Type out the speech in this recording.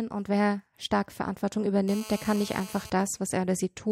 und wer stark Verantwortung übernimmt, der kann nicht einfach das, was er oder sie tut,